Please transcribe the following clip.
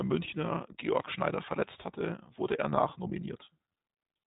Münchner Georg Schneider verletzt hatte, wurde er nachnominiert.